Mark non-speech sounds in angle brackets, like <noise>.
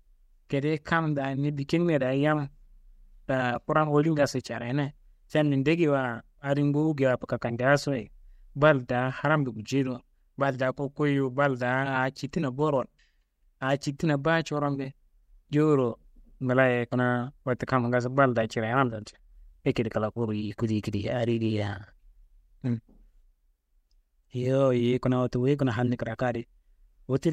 gedeyi kam daa ni bikenimia daa, yam <hesitation> kura n woli n ngasoyi carayina, ca minde geyiwa adin ngowu geyiwa, abakakandeasoyi bal daa haram guljei do, bal daa ku, ku yuwu bal daa aa cittina boworo walkuno, aa cittina baa curom be, jewuro ngla ye, kunaa wote kamma ngaso bal daa cirayina walcuno, akedi kla fuwuro yiye kudei kideye adi geyia. <hesitation> Yowo yeyi kuna wote wuyi kuna halni kraka di, wu ti